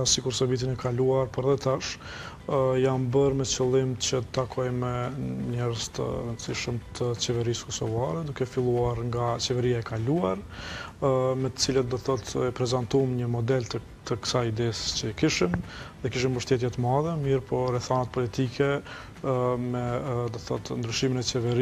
si së vitin e kaluar, për dhe tash, jam bërë me qëllim që takoj me njerës të rëndësishëm të qeverisë kusovare, duke filluar nga qeveria e kaluar, me cilët dhe thotë e prezentum një model të të kësa idesë që kishëm kishim, dhe kishim mështetje të madhe, mirë po rethanat politike me ndryshimin e qeveris,